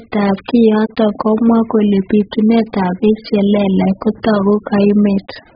ab kiyotok komwaat kele bitunet ab bek chetililen kotako kaimet.